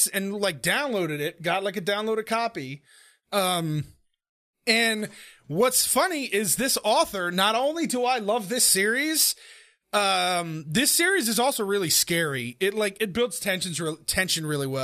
and like downloaded it, got like a downloaded copy. Um, and what's funny is this author, not only do I love this series, um, this series is also really scary. It like it builds tensions re- tension really